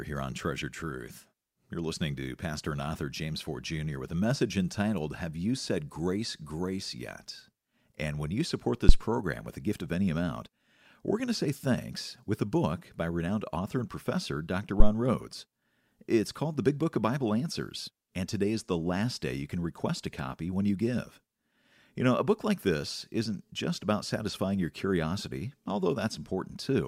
here on Treasured Truth. You're listening to pastor and author James Ford Jr. with a message entitled, Have You Said Grace, Grace Yet? And when you support this program with a gift of any amount, we're going to say thanks with a book by renowned author and professor Dr. Ron Rhodes. It's called The Big Book of Bible Answers, and today is the last day you can request a copy when you give. You know, a book like this isn't just about satisfying your curiosity, although that's important too.